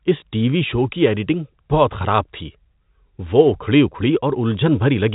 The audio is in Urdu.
اس ٹی وی شو کی ایڈیٹنگ بہت خراب تھی۔ وہ اکھڑی اکھڑی اور الجھن بھری لگی۔